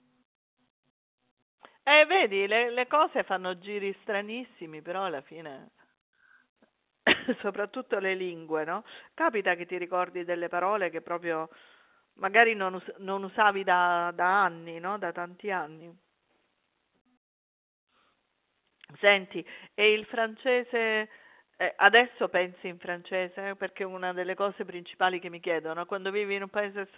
Eh, vedi, le, le cose fanno giri stranissimi, però alla fine, soprattutto le lingue, no? Capita che ti ricordi delle parole che proprio magari non, us- non usavi da, da anni, no? Da tanti anni. Senti, e il francese, eh, adesso pensi in francese? Perché è una delle cose principali che mi chiedono, no? quando vivi in un paese